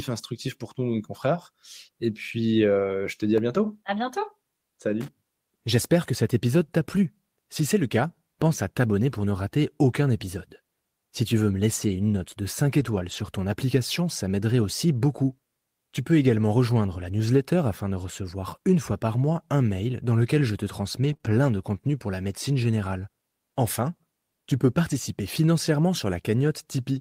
instructif pour tous nos confrères. Et puis, euh, je te dis à bientôt. À bientôt. Salut. J'espère que cet épisode t'a plu. Si c'est le cas, pense à t'abonner pour ne rater aucun épisode. Si tu veux me laisser une note de 5 étoiles sur ton application, ça m'aiderait aussi beaucoup. Tu peux également rejoindre la newsletter afin de recevoir une fois par mois un mail dans lequel je te transmets plein de contenu pour la médecine générale. Enfin, tu peux participer financièrement sur la cagnotte Tipeee.